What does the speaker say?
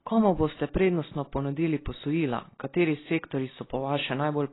Komu boste prednostno ponudili posojila, kateri sektorji so po vaše najbolj